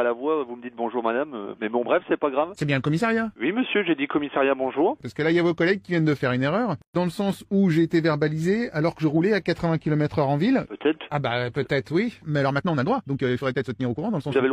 à la voix, vous me dites bonjour madame, euh, mais bon bref, c'est pas grave. C'est bien le commissariat. Oui monsieur, j'ai dit commissariat bonjour. Parce que là, il y a vos collègues qui viennent de faire une erreur, dans le sens où j'ai été verbalisé alors que je roulais à 80 km h en ville. Peut-être. Ah bah, peut-être oui, mais alors maintenant on a le droit, donc euh, il faudrait peut-être se tenir au courant dans le sens Vous avez le